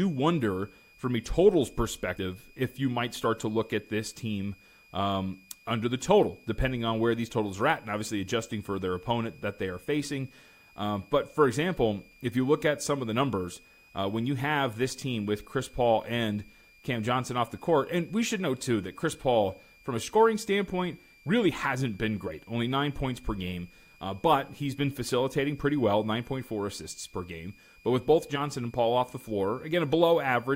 wonder, from a totals perspective, if you might start to look at this team um, under the total, depending on where these totals are at, and obviously adjusting for their opponent that they are facing. Um, but for example, if you look at some of the numbers, uh, when you have this team with Chris Paul and Cam Johnson off the court, and we should note too that Chris Paul, from a scoring standpoint, really hasn't been great. Only nine points per game, uh, but he's been facilitating pretty well, 9.4 assists per game. But with both Johnson and Paul off the floor, again, a below average,